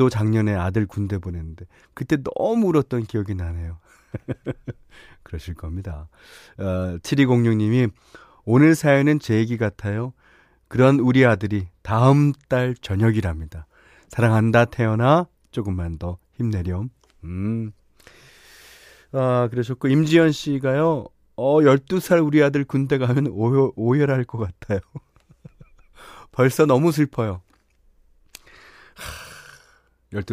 작년에 아들 군대 보냈는데 그때 너무 울었던 기억이 나네요. 그러실 겁니다. 어, 7206님이 오늘 사연은 제 얘기 같아요. 그런 우리 아들이 다음 달 저녁이랍니다. 사랑한다 태어나 조금만 더 힘내렴. 음. 아, 그러셨고 임지연 씨가요. 어, 12살 우리 아들 군대 가면 오열, 오열할 것 같아요. 벌써 너무 슬퍼요. 하,